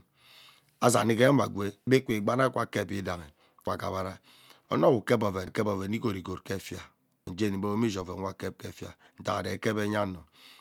azani ghenwe agwee egbi kwii igbaa nne akwaa kep yindahi akwa ghabara onowe ukep oven akep oven igorogot ghee efia. Oven jeni mme ebun ishin we akep ke efia ntak arei ikep enya ano